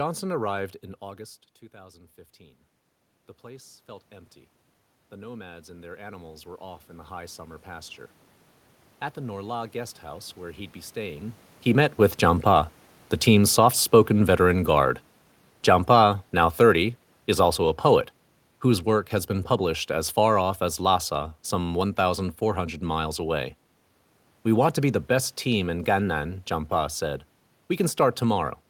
Johnson arrived in August 2015. The place felt empty. The nomads and their animals were off in the high summer pasture. At the Norla guest house where he'd be staying, he met with Jampa, the team's soft spoken veteran guard. Jampa, now 30, is also a poet, whose work has been published as far off as Lhasa, some 1,400 miles away. We want to be the best team in Gannan, Jampa said. We can start tomorrow.